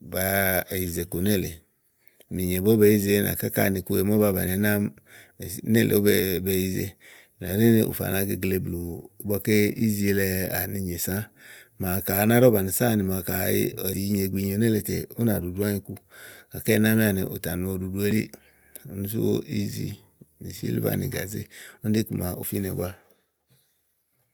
bàáa yize iku nélèe, mìnyé màa ówó be yize nì ákáka nì iku wèe màa ówò ba báni ɛnɛ́ àámi nélèe ówò be yize nìlɔ ɖi ni ù fana gegle blù ìgbɔké ízilɛ nyì sã màa kayi á ná ɖɔ̀ bàni ízilɛ áni màaɖu kàɖi èdi unyegbinyo nélèe tè ú nà ɖuɖu ányi ku gàké ɛnɛ́ àámi àni tà nù oɖuɖu elíì úni sú ízi nì sìlvà nì gàzé úni ɖi iku màa fínɛ ɛnɛ wàa.